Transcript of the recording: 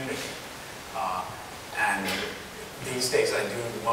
community. Uh, and these days I do, most